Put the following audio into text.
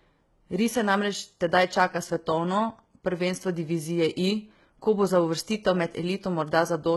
Rise namreč tedaj čaka svetovno prvenstvo divizije I, ko bo za uvrstitev med elito morda